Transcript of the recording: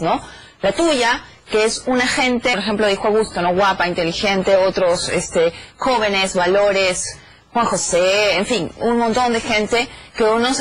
¿no? La tuya, que es una gente, por ejemplo dijo Augusto, ¿no? Guapa, inteligente, otros este, jóvenes, valores, Juan José, en fin, un montón de gente que uno se